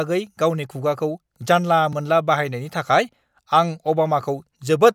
बागै गावनि खुगाखौ जानला-मोनला बाहायनायनि थाखाय आं अबामाखौ जोबोद